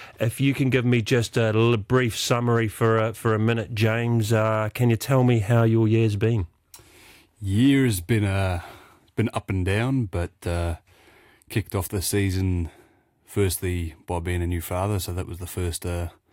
If you can give me just a brief summary for a, for a minute, James, uh, can you tell me how your year's been? Year has been a uh, been up and down, but uh, kicked off the season firstly by being a new father, so that was the first. Uh,